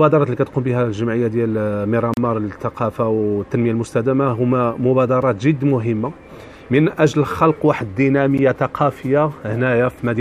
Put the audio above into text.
المبادرات اللي كتقوم بها الجمعيه ديال ميرامار للثقافه والتنميه المستدامه هما مبادرات جد مهمه من اجل خلق واحد الديناميه ثقافيه هنايا في مدينه